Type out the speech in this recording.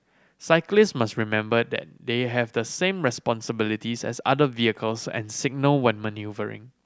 cyclists must remember that they have the same responsibilities as other vehicles and signal when manoeuvring